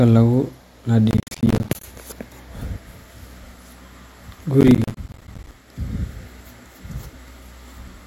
lagu nadiifiyo guriga